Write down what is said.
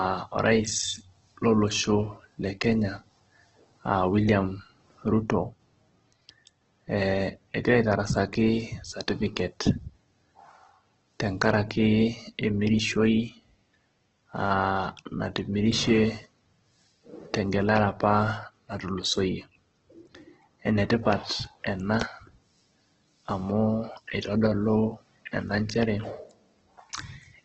orais lolosho le Kenya William Ruto egira aitarasaki certificate tenkaraki natimirishe opa tengelare opa naatulusoiye amu keitodolu ena nchere